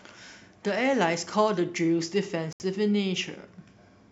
the allies call the drills defensive in nature